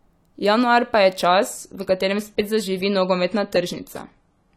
Januar pa je čas, v katerem spet zaživi nogometna tržnica.